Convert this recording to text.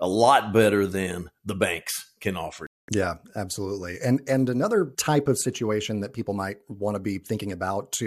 a lot better than the banks can offer Yeah, absolutely. And and another type of situation that people might want to be thinking about